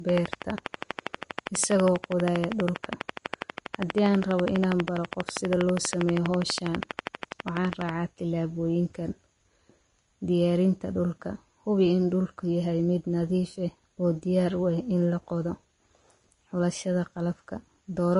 beerta. Isaga waqooyiga dhulka haddii aan rabo inaan baro qof sida loo sameyo hooshaan. Wacan raacaati laabooyinkan diyaarinta dhulka hubi in dhulku yahay mid nadiif ah oo diyaar wayn in la qodo xulashada qallafka. Doorato